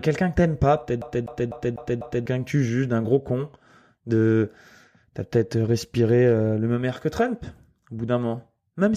quelqu'un que t'aimes pas, peut-être quelqu'un que tu juges, d'un gros con, de t'as peut-être respiré euh, le même air que Trump au bout d'un moment. Même